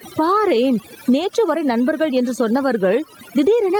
பாரேன், நேற்று வரை நண்பர்கள் என்று சொன்னவர்கள் திடீரென